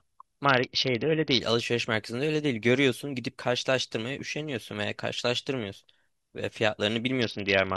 Mar şeyde öyle değil. Alışveriş merkezinde öyle değil. Görüyorsun gidip karşılaştırmaya üşeniyorsun veya karşılaştırmıyorsun. Ve fiyatlarını bilmiyorsun diğer